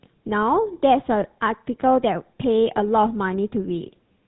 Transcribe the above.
now that's an article I would pay a lot of money to read